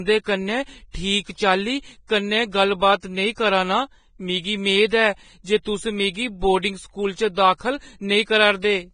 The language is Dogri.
तुंʼदे कन्नै ठीक चाल्ली कन्नै गल्ल-बात नेईं करा 'रना आं, मिगी मेद ऐ जे तुस मिगी बोर्डिंग स्कूल च दाखल नेईं करा' रदे?